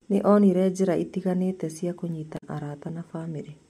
Nĩ onire njĩra itiganĩte cia kũnyitana arata na bamĩrĩ.